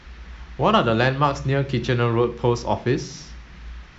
what are the landmarks near Kitchener Road Post Office